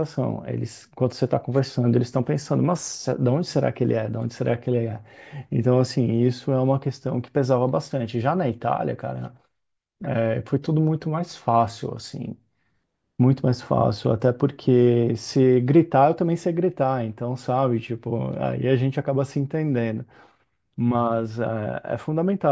sensação. Eles, enquanto você está conversando, eles estão pensando, mas de onde será que ele é? De onde será que ele é? Então, assim, isso é uma questão que pesava bastante. Já na Itália, cara, é, foi tudo muito mais fácil, assim. Muito mais fácil, até porque se gritar, eu também sei gritar, então, sabe, tipo, aí a gente acaba se entendendo. Mas é, é fundamental,